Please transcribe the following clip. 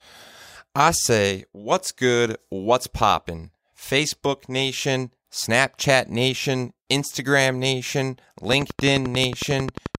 I say, what's good? What's poppin'? Facebook Nation, Snapchat Nation, Instagram Nation, LinkedIn Nation,